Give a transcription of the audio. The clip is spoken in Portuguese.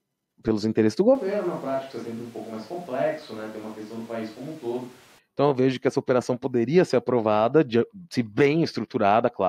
pelos interesses do governo, na prática isso é sempre um pouco mais complexo, né? Tem uma questão do país como um todo. Então eu vejo que essa operação poderia ser aprovada, de, se bem estruturada, claro,